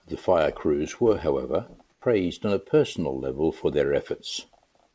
The fire crews were, however, praised on a personal level for their efforts.